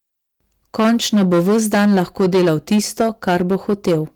Končno bo ves dan lahko delal tisto, kar bo hotel.